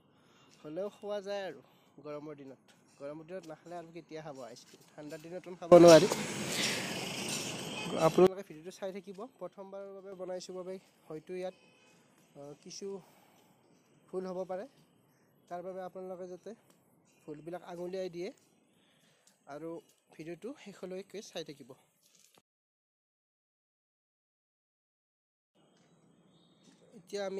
হ'লেও খোৱা যায় আৰু গৰমৰ দিনত গৰম দিনত নাখালে আৰু কেতিয়া খাব আইচক্ৰীম ঠাণ্ডা দিনতো খাব নোৱাৰি আপোনালোকে ভিডিঅ'টো চাই থাকিব প্ৰথমবাৰৰ বাবে বনাইছোঁ বাবে হয়তো ইয়াত কিছু ভুল হ'ব পাৰে তাৰ বাবে আপোনালোকে যাতে ভুলবিলাক আঙুলিয়াই দিয়ে আৰু ভিডিঅ'টো শেষলৈকে চাই থাকিব এতিয়া আমি